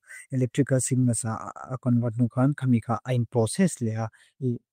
Electrical signals a convert nu kan. Khami ka aim process na